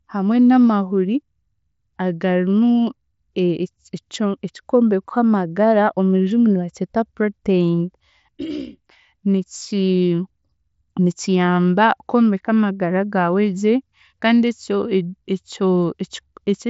hamwe n'amahuri agarimu eki- ekikwombeka amagara omu Rujungu nibakyeta protein. Niki nikiyamba kwombeka amagara gaawe gye kandi ekyo ekyo ekiku